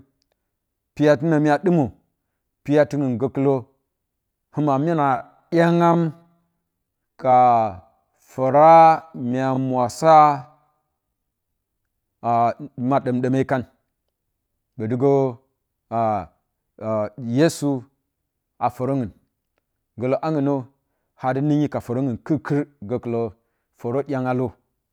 piyatɨ nə mya ɗima piyatiung gəkɨla hɨma mana dyaam ka fora mya mwasaa ma ɗomɗo me kan ɓatigə yesu a fora ungu gələnungnə hyadiningui ka foraungu kɨrkɨr forə dyanga le